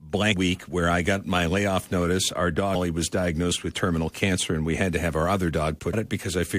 blankety week where I got my layoff notice. Our dog Molly was diagnosed with terminal cancer, and we had to have our other dog put it because I figured